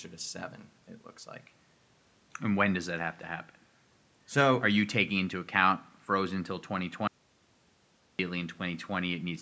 to seven. It looks like. And when does that have to happen? So are you taking into account frozen until 2020? immediately in 2020, it needs